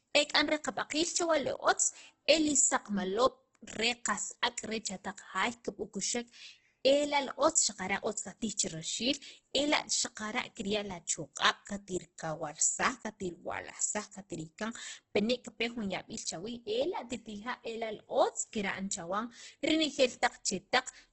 ek'an re li qab'aqiil chewa' qas otz el li saqmaloob' re qas ak' re chataq jaay re kib'uqxek xaqara' otz katij che raxiil ela' xaqara' kirya' li achoq'ab', katrikawarsaj, katirwa'lajsaj katriyakan pini' kipe jun yab'iil chawiij ela' tija' ela' otz kira'n chawan rinejeel taq chetaq